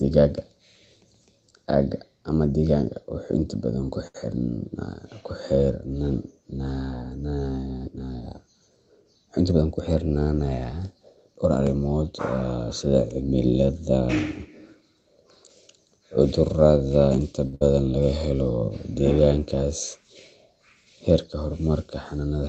digaagga aagga ama deegaankaaga wuxuu inta badan ku xirnaanayaa dhowr arrimood sida cimilada, cudurrada inta badan laga helo deegaankaas, heerka horumarka xanaanada